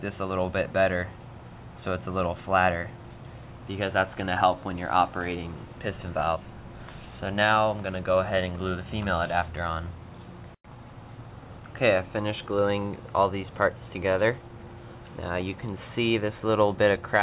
this a little bit better so it's a little flatter because that's going to help when you're operating piston valve. So now I'm going to go ahead and glue the female adapter on. Okay, I finished gluing all these parts together. Now you can see this little bit of crap